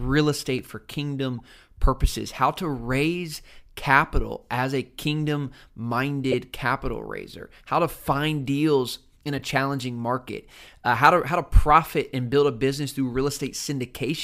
real estate for kingdom purposes, how to raise capital as a kingdom minded capital raiser, how to find deals in a challenging market, uh, how to how to profit and build a business through real estate syndication.